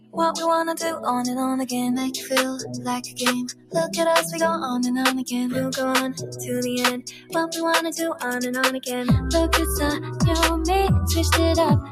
What we wanna do on and on again. Make it feel like a game. Look at us, we go on and on again. We'll go on to the end. What we wanna do on and on again. Look